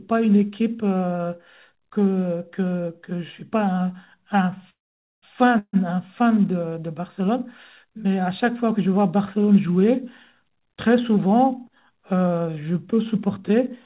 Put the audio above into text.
pas une équipe. euh, que, que, que je ne suis pas un, un fan, un fan de, de Barcelone, mais à chaque fois que je vois Barcelone jouer, très souvent, euh, je peux supporter,